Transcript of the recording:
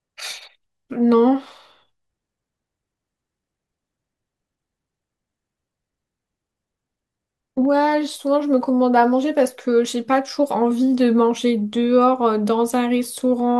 Non, Ouais, je- souvent je me commande à manger parce que j'ai pas toujours envie de manger dehors euh, dans un restaurant,